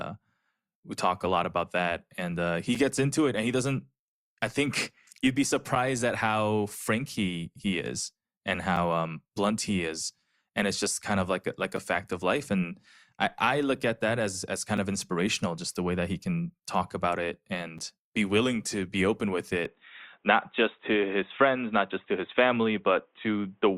uh, we talk a lot about that and uh, he gets into it and he doesn't i think you'd be surprised at how frank he he is and how um, blunt he is and it's just kind of like a, like a fact of life and I, I look at that as as kind of inspirational just the way that he can talk about it and be willing to be open with it not just to his friends, not just to his family, but to the